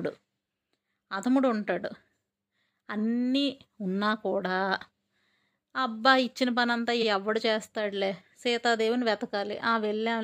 అధముడు ఉంటాడు అన్నీ ఉన్నా కూడా ఆ అబ్బాయి ఇచ్చిన పని అంతా ఎవడు చేస్తాడులే సీతాదేవిని వెతకాలి ఆ వెళ్ళాంలే